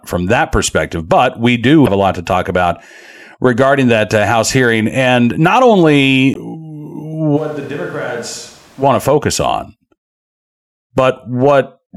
from that perspective. But we do have a lot to talk about regarding that uh, House hearing and not only what the Democrats want to focus on, but what